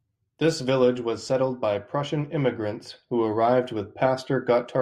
This village was settled by Prussian immigrants who arrived with Pastor Gotthard